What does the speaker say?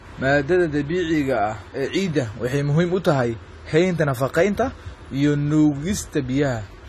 Maaddada dabiiciga ah ee ciidda waxay muhiim u tahay haynta nafaqeynta iyo nuugista biyaha.